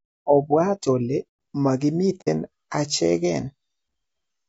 obwat ole mogimiten echegen.